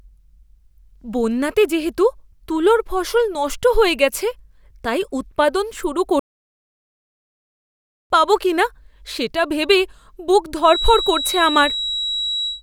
বন্যাতে যেহেতু তুলোর ফসল নষ্ট হয়ে গেছে তাই উৎপাদন শুরু করতে পাব কিনা সেটা ভেবে বুক ধড়ফড় করছে আমার!